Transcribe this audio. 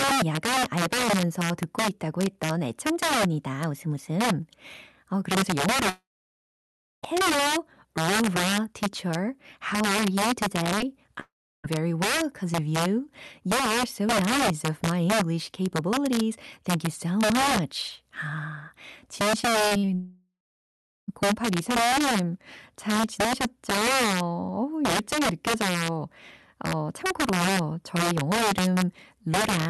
야간 알바하면서 듣고 있다고 했던 애청자입니다. 웃음 웃음. 어, 그러면서 영어로 Hello, Rora teacher, how are you today? very well because of you. You are so nice of my English capabilities. Thank you so much. 아, 진심이 0823님, 잘 지내셨죠? 어우, 열정이 느껴져요. 어, 참고로요, 저의 영어 이름, 로라,